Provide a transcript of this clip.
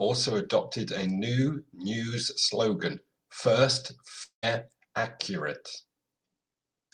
also adopted a new news slogan: First, Fair, Accurate.